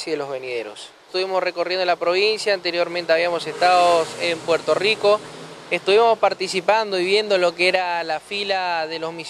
y de los venideros. Estuvimos recorriendo la provincia, anteriormente habíamos estado en Puerto Rico, Estuvimos participando y viendo lo que era la fila de los